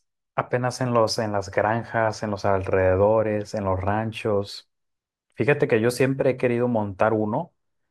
apenas en los, en las granjas, en los alrededores, en los ranchos. Fíjate que yo siempre he querido montar uno